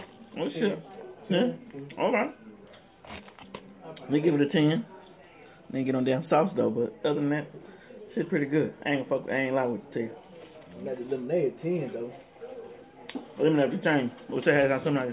Oh shit. Yeah. All right. Let me give it a ten. Didn't get on damn sauce though, but other than that, shit's pretty good. I ain't fuck. I ain't lie with the Got the lemonade ten though. Let me have the change. Which they has something like,